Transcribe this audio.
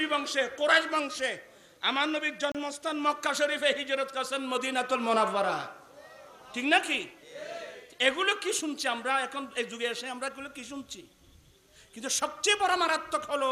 বংশে কোরাইশ বংশে আমার নবীর জন্মস্থান মক্কা শরীফে হিজরত করছেন মদিনাতুল মোনাফারা ঠিক নাকি এগুলো কি শুনছি আমরা এখন এই যুগে এসে আমরা এগুলো কি শুনছি কিন্তু সবচেয়ে বড় মারাত্মক হলো